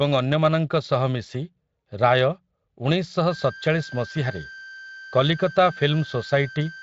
ଏବଂ ଅନ୍ୟମାନଙ୍କ ସହ ମିଶି, ରାୟ, ଉଣେଇଶଶହସତଚାଳିଶ ମସିହାରେ, 'କଲିକତା ଫିଲ୍ମ୍ ସୋସାଇଟି'